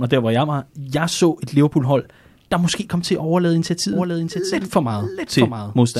og der hvor jeg var, jeg så et Liverpool-hold, der måske kom til at overlade initiativet lidt for meget til modstanderen